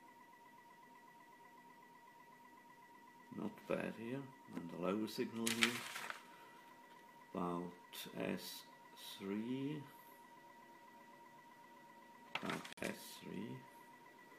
Not bad here, and the low signal here. About S3 S3